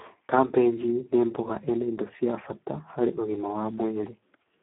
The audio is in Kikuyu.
Kambĩji nĩ mboga ĩna indo cia bata harĩ ũgima mwega wa mwĩrĩ